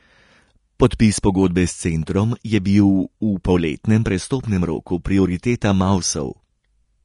Podpis pogodbe s centrom je bil v poletnem prestopnem roku prioriteta Mavsov.